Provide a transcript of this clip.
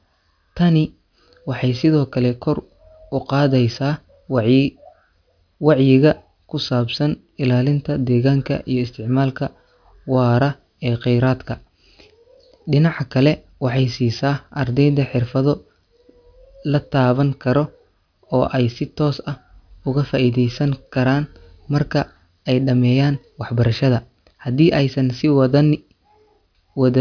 Tani waxay sidoo kale kor u qaadaysaa wac wacyiga ku saabsan ilaalinta deegaanka iyo isticmaalka waara ee kheyraadka. Dhinaca kale, waxay siisaa ardayda xirfado la taaban karo oo ay si toos ah uga faa’iideysan karaan marka ay dhammeeyaan waxbarashada, haddii aysan sii wa wadani wadanin